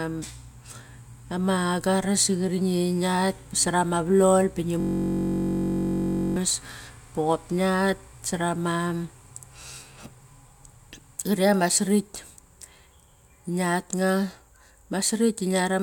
nga ma garas i qari ngiat sarama valol ba ngi mas. Boqop ngiat sarama, qari ama srakt ngiat nga Ma sarakt da ngiat